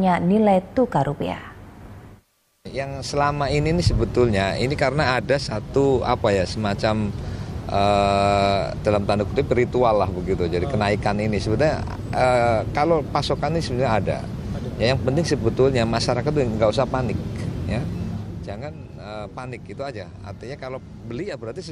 nilai tukar rupiah. Yang selama ini ini sebetulnya ini karena ada satu apa ya semacam Uh, dalam tanda kutip ritual lah begitu. Jadi oh. kenaikan ini sebenarnya uh, kalau pasokan ini sebenarnya ada, ya yang penting sebetulnya masyarakat itu nggak usah panik ya jangan uh, panik itu aja artinya kalau beli ya berarti